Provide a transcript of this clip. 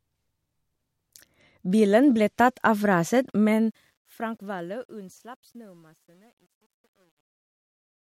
Bilen ble tatt av raset, men Frank Valø unnslapp snømassene i siste øyeblikk.